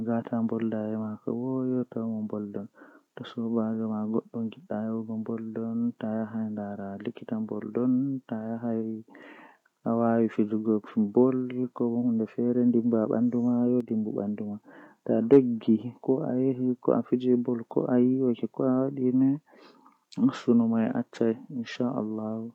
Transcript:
ɓe